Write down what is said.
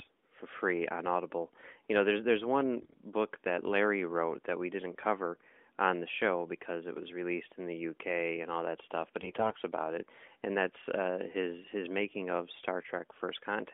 for free on Audible. You know, there's there's one book that Larry wrote that we didn't cover on the show because it was released in the UK and all that stuff. But he talks about it, and that's uh, his his making of Star Trek: First Contact.